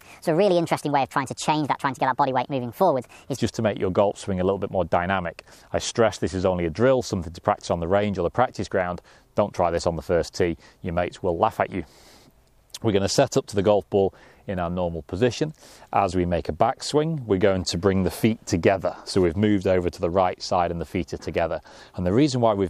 So a really interesting way of trying to change that, trying to get that body weight moving forward is just to make your golf swing a little bit more dynamic. I stress this is only a drill, something to practice on the range or the practice ground. Don't try this on the first tee. Your mates will laugh at you. We're going to set up to the golf ball in our normal position. As we make a backswing, we're going to bring the feet together. So we've moved over to the right side and the feet are together. And the reason why we've